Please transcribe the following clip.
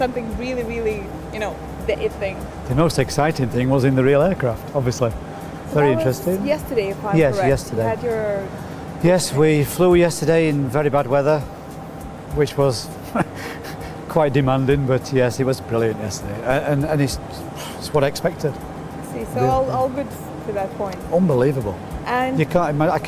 something really, really, you know, the it thing? The most exciting thing was in the real aircraft, obviously. So Very interesting. yesterday, if I'm yes, correct. yesterday. You had your Yes, we flew yesterday in very bad weather, which was quite demanding, but yes, it was brilliant yesterday. And, and it's, it's what I expected. See, so the, all, all good to that point. Unbelievable. And you can't, I